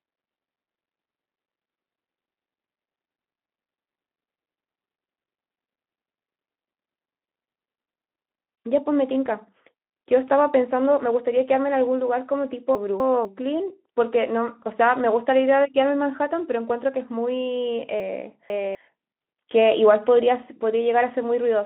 Ya pues me tinca. Yo estaba pensando, me gustaría quedarme en algún lugar como tipo Brooklyn, porque no, o sea, me gusta la idea de quedarme en Manhattan, pero encuentro que es muy, eh, que igual podría, s- podría llegar a ser muy ruidoso.